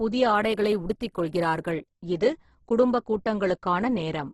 புதிய ஆடைகளை உடுத்திக் கொள்கிறார்கள், இது குடும்பக் கூட்டங்களுக்கான நேரம்.